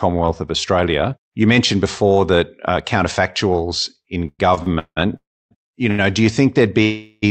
Commonwealth of Australia. You mentioned before that uh, counterfactuals in government. You know, do you think there'd be